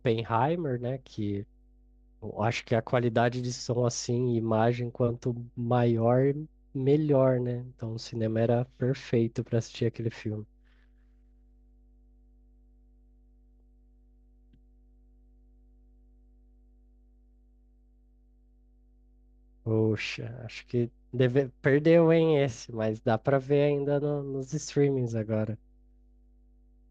Oppenheimer, né? Que eu acho que a qualidade de som, assim, e imagem, quanto maior, melhor, né? Então o cinema era perfeito para assistir aquele filme. Poxa, acho que deve... perdeu, hein, esse, mas dá para ver ainda no- nos streamings agora.